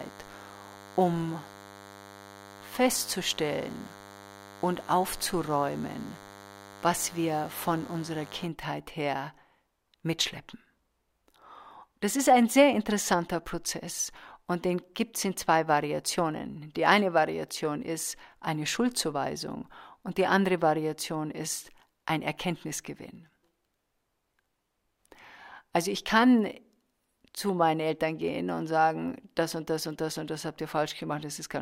um festzustellen und aufzuräumen, was wir von unserer Kindheit her mitschleppen. Das ist ein sehr interessanter Prozess und den gibt es in zwei Variationen. Die eine Variation ist eine Schuldzuweisung und die andere Variation ist ein Erkenntnisgewinn. Also ich kann zu meinen Eltern gehen und sagen, das und das und das und das habt ihr falsch gemacht, das ist ganz